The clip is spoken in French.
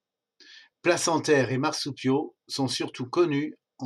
Placentaires et marsupiaux sont surtout connus